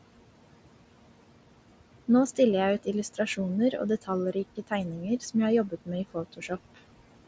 Nå stiller jeg ut illustrasjoner og detaljrike tegninger som jeg har jobbet med i photoshop.